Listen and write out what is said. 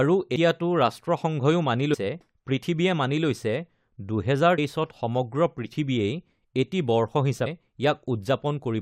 আৰু এতিয়াতো ৰাষ্ট্ৰসংঘয়ো মানি লৈছে, পৃথিৱীয়ে মানি লৈছে, ২০২৩ত সমগ্ৰ পৃথিৱীয়েই এটি বৰ্ষ হিচাপে ইয়াক উদযাপন